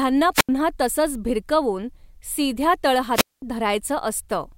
ह्यांना पुन्हा तसच भिरकवून, सीध्या तळहातात धरायच असत.